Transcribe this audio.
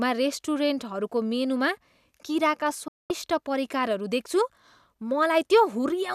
रेस्टुरेन्टहरूको मेनुमा किराका स्वादिष्ट परिकारहरू देख्छु, मलाई त्यो हुऱ्याउन